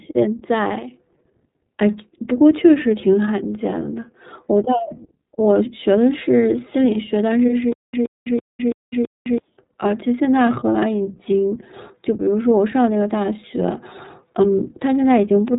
现在。不过确实挺罕见的。我在我学的是心理学，但是是而且现在荷兰已经，就比如说我上那个大学，嗯，他现在已经不